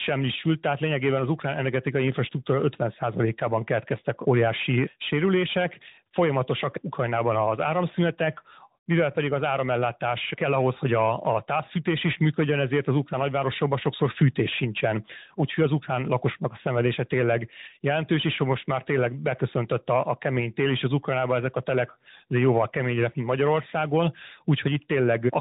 semmisült. Tehát lényegében az ukrán energetikai infrastruktúra 50%-ában keletkeztek óriási sérülések. Folyamatosak Ukrajnában az áramszünetek, mivel pedig az áramellátás kell ahhoz, hogy a, a távfűtés is működjön, ezért az ukrán nagyvárosokban sokszor fűtés sincsen. Úgyhogy az ukrán lakosoknak a szenvedése tényleg jelentős, és most már tényleg beköszöntött a, a kemény tél, és az Ukránában ezek a telek azért jóval keményebbek, mint Magyarországon, úgyhogy itt tényleg